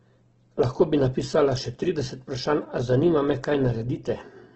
Lahko bi napisala še trideset vprašanj, a zanima me, kaj naredite?